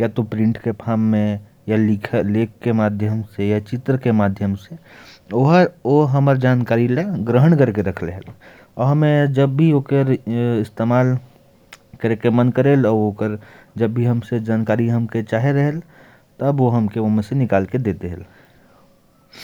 हैं।